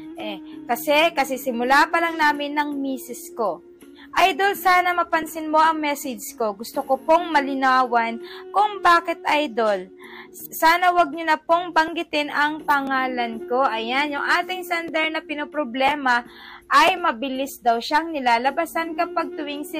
Eh, kasi, kasi simula pa lang namin ng misis ko Idol, sana mapansin mo ang message ko. Gusto ko pong malinawan kung bakit idol. Sana wag niyo na pong banggitin ang pangalan ko. Ayan, yung ating sender na pinoproblema ay mabilis daw siyang nilalabasan kapag tuwing